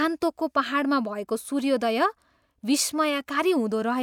गान्तोकको पाहाडमा भएको सूर्योदय विस्मयकारी हुँदोरहेछ